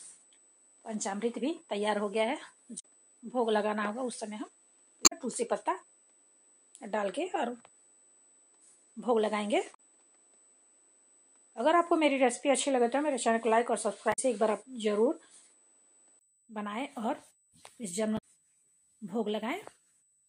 पंचामृत भी तैयार हो गया है भोग लगाना होगा उस समय हम इसमें तुलसी पत्ता डाल के और भोग लगाएंगे अगर आपको मेरी रेसिपी अच्छी लगे तो मेरे चैनल को लाइक और सब्सक्राइब इसे एक बार आप ज़रूर बनाएं और इस जन्माष्टमी भोग लगाएं